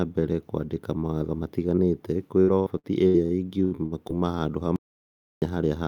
mbere na kuandika mawatho matiganĩte kwĩ roboti ũrĩa ïngiuma kuma handũhamwe harĩa